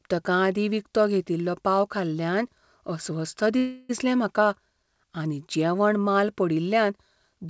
सप्तका आदीं विकतो घेतिल्लो पाव खाल्ल्यान अस्वस्थ दिसलें म्हाका आनी जेवण माल पडील्ल्यान